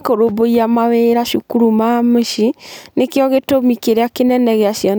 kũrũmbũiya mawĩra cukuru ma mũciĩ nĩkĩo gĩtũmi kĩrĩa kĩnene gĩa ciana